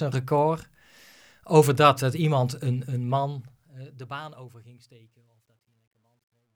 zijn record over dat, dat iemand, een, een man, de baan over ging steken. Of dat hij een lekker band kreeg,